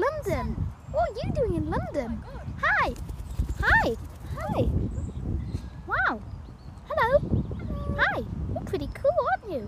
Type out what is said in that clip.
London? What are you doing in London? Hi! Hi! Hi! Wow! Hello! Hi! You're pretty cool, aren't you?